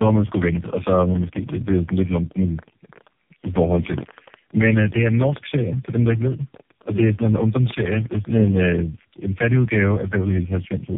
har man skulle vente, og så er man måske lige blevet sådan lidt lunken i, i forhold til. Men øh, det er en norsk serie, til dem, der ikke ved det. Og mm. det er sådan en ungdomsserie. Det er sådan en, øh, en fattig udgave af Beverly Hills